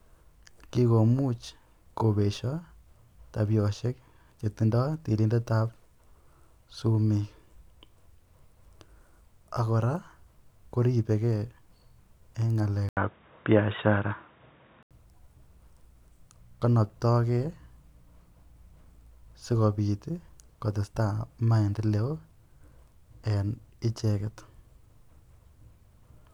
,kikomuch kobesyo taibishek chetindoi tilindetab sumek ak koraa